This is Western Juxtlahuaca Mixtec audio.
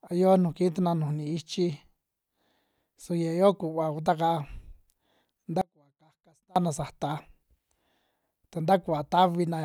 a yoo nuu kii tuna nujuni ichi, su ya yoo kuva kutua'ka nta staana sataa, ta nta kuvaa tavinaya